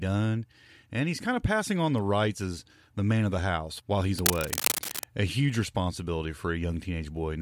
done, and he's kind of passing on the rights as the man of the house while he's away. A huge responsibility for a young teenage boy,